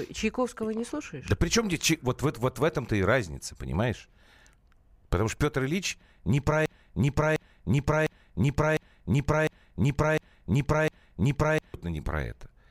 Чайковского не слушаешь? Да причем здесь, вот, вот, вот в этом-то и разница, понимаешь? Потому что Петр Ильич не про не про это.